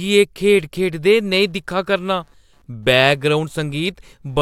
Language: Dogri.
गी एह् खेढ खेढदे नेईं दिक्खा करनां । बैकग्राउंड संगीत